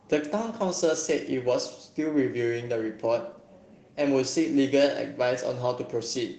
the town council said it was still reviewing the report and would seek legal advice on how to proceed